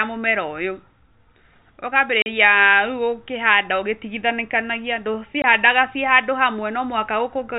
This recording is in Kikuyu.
mũmera ũyũ, ũkambĩrĩria rĩu gũkĩhanda ũgĩtigithanĩkanagia, ndũcihandaga ciĩ handũ hamwe nomũhaka gũkũ